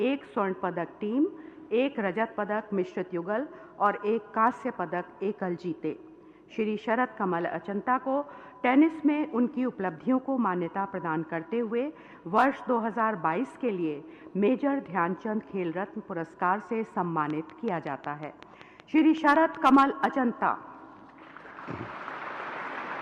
एक स्वर्ण पदक टीम एक रजत पदक मिश्रित युगल और एक कांस्य पदक एकल जीते श्री शरद कमल अचंता को टेनिस में उनकी उपलब्धियों को मान्यता प्रदान करते हुए वर्ष 2022 के लिए मेजर ध्यानचंद खेल रत्न पुरस्कार से सम्मानित किया जाता है श्री शरद कमल अजंता